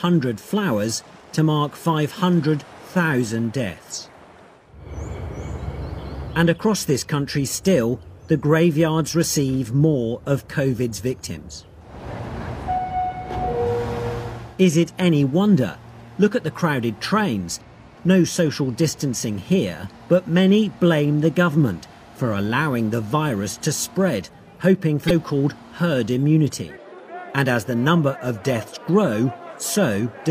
flowers to mark 500,000 deaths. And across this country still, the graveyards receive more of COVID's victims. Is it any wonder? Look at the crowded trains. No social distancing here, but many blame the government for allowing the virus to spread, hoping for called herd immunity. And as the number of deaths grow, so